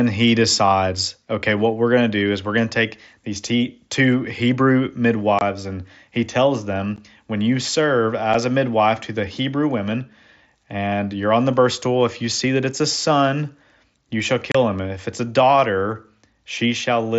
he decides, okay, what we're going to do is we're going to take these t- two Hebrew midwives, and he tells them, when you serve as a midwife to the Hebrew women, and you're on the birth stool, if you see that it's a son, you shall kill him. if it's a daughter, she shall